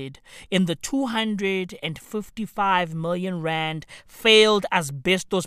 in the 255 million rand failed asbestos